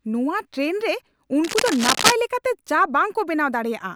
ᱱᱚᱶᱟ ᱴᱨᱮᱱ ᱨᱮ ᱩᱱᱠᱩ ᱫᱚ ᱱᱟᱯᱟᱭ ᱞᱮᱠᱟᱛᱮ ᱪᱟ ᱵᱟᱝᱠᱚ ᱵᱮᱱᱟᱣ ᱫᱟᱲᱮᱭᱟᱜᱼᱟ